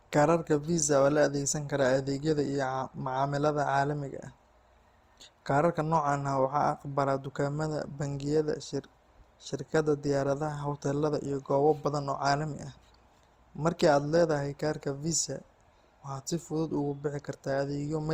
kaararka Visa waa la adeegsan karaa adeegyada iyo macaamilada caalamiga ah. Kaararka noocan ah waxaa aqbala dukaamada, bangiyada, shirkadaha diyaaradaha, hoteelada iyo goobo badan oo caalami ah. Marka aad leedahay kaarka Visa, waxaad si fudud ugu bixi kartaa adeegyo